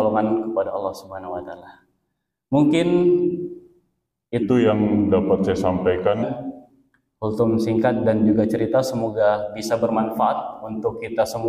pertolongan kepada Allah Subhanahu wa taala. Mungkin itu yang dapat saya sampaikan kultum singkat dan juga cerita semoga bisa bermanfaat untuk kita